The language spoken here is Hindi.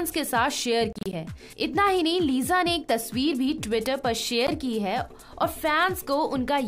के साथ शेयर की है इतना ही नहीं लीजा ने एक तस्वीर भी ट्विटर पर शेयर की है और फैंस को उनका